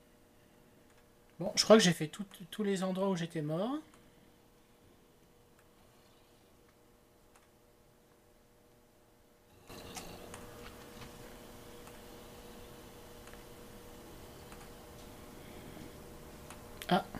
Bon, je crois que j'ai fait tous les endroits où j'étais mort. Ah.